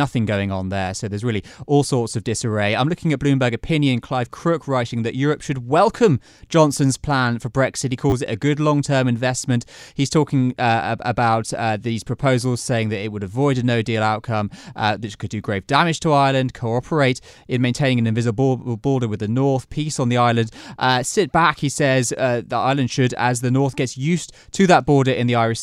nothing going on there. So there's really all sorts of disarray. I'm looking at Bloomberg opinion, Clive Crook writing that Europe should welcome Johnson's plan for. Brexit. He calls it a good long term investment. He's talking uh, about uh, these proposals, saying that it would avoid a no deal outcome, uh, which could do grave damage to Ireland, cooperate in maintaining an invisible border with the North, peace on the island. Uh, sit back, he says, uh, The island should, as the North gets used to that border in the Irish